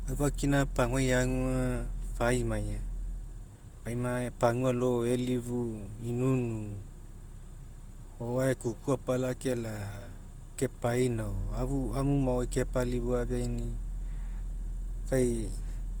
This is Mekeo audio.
aufakina paguai agu aga. faima faima pagua alo elifu, inuinu o'oae kuku apala kela'a kepainao amu maoai kepalifua afeaini'i kai.